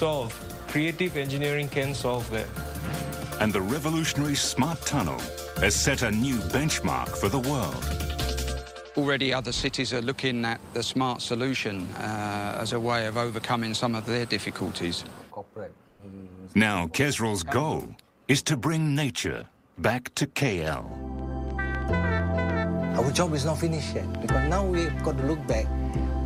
solve. Creative engineering can solve that. And the revolutionary smart tunnel has set a new benchmark for the world. Already other cities are looking at the smart solution uh, as a way of overcoming some of their difficulties. Now Keizrul's goal is to bring nature back to KL. Our job is not finished yet because now we've got to look back.